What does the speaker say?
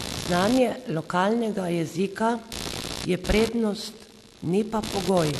Znanje lokalnega jezika je prednost, ni pa pogoj.